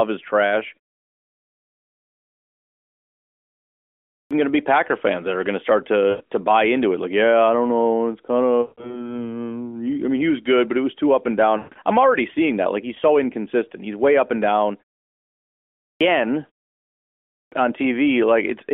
is trash, even going to be Packer fans that are going to start to to buy into it. Like, yeah, I don't know, it's kind of. I mean, he was good, but it was too up and down. I'm already seeing that. Like, he's so inconsistent. He's way up and down, again. it on TV. Like, it's